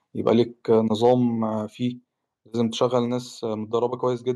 يبقى ليك نظام آه، فيه لازم تشغل ناس آه، متدربه كويس جدا